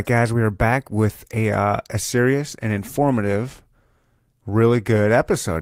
guys, we are back with a uh, a serious and informative, really good episode,